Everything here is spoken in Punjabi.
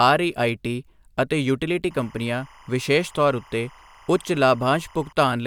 ਆਰ.ਈ.ਆਈ.ਟੀ. ਅਤੇ ਯੂਟਿਲਿਟੀ ਕੰਪਨੀਆਂ, ਵਿਸ਼ੇਸ਼ ਤੌਰ ਉੱਤੇ, ਉੱਚ ਲਾਭਾਂਸ਼ ਭੁਗਤਾਨ